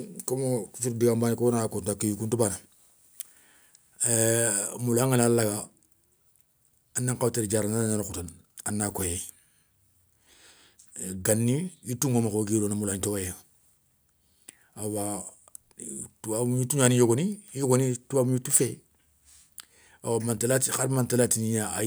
komo digan bané ké wona kone ta kiyou kounta bana, moula ngana laga a nan khawa télé diaré a na koyé, gani yitou ŋo makha wogui rono moula ntowoyé, awa toubabou gnitou gnana yogoni, yogoni toubabi gnitou fé bawoni mantolati hari mantolati gna a